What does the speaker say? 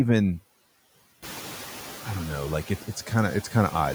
even I don't know, like it's it's kind of it's kind of odd.